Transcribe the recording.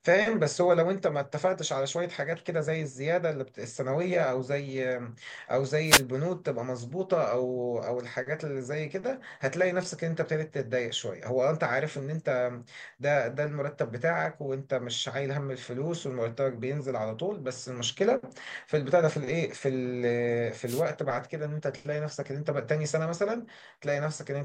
فاهم بس هو لو انت ما اتفقتش على شوية حاجات كده زي الزيادة اللي بت... السنوية او زي او زي البنود تبقى مظبوطة او او الحاجات اللي زي كده هتلاقي نفسك ان انت ابتديت تتضايق شوية هو انت عارف ان انت ده ده المرتب بتاعك وانت مش شايل هم الفلوس ومرتبك بينزل على طول بس المشكلة في البتاع ده في الايه في ال... في الوقت بعد كده ان انت تلاقي نفسك ان انت بقى تاني سنة مثلا تلاقي نفسك ان انت